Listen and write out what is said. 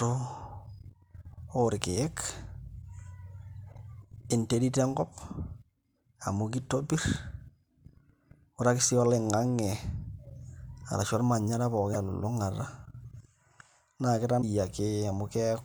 orkeek enterit enkop amu kitopirr ore ake sii oloing'ang'e arashu ormanyara pookin telulung'ata naa kitanareyie ake amu keeku